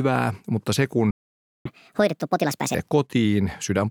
hyvää, mutta se kun hoidettu potilas pääsee kotiin,